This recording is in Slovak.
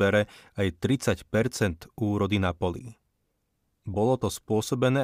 zbere aj 30 úrody na poli. Bolo to spôsobené